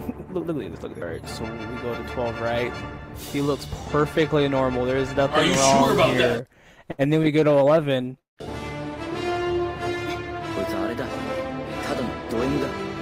Look, look at this. Look at this. All right, so we go to 12, right? He looks perfectly normal. There's nothing Are you wrong sure about here. That? And then we go to 11.